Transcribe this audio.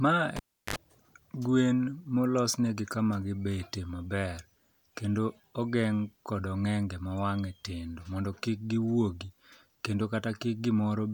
Ma gwen molos ne gi kama gibete maber, kendo ogeng' kodog'enge ma wang'e tindo mondo kik giwuogi. Kendo kata kik gimoro